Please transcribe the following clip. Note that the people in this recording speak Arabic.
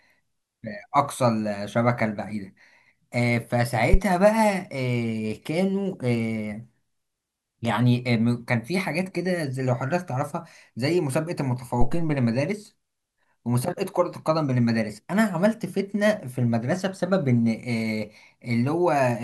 اقصى الشبكة البعيدة آه، فساعتها بقى آه، كانوا آه، يعني آه، م- كان في حاجات كده زي لو حضرتك تعرفها زي مسابقة المتفوقين بين المدارس ومسابقة كرة القدم بين المدارس أنا عملت فتنة في المدرسة بسبب إن آه، اللي هو